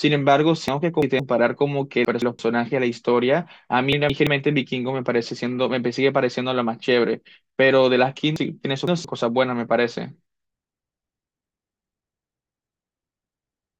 Sin embargo, si tengo que comparar como que los personajes, la historia, a mí, genuinamente, el vikingo me parece siendo, me sigue pareciendo la más chévere, pero de las Kingdoms sí tiene sus cosas buenas, me parece.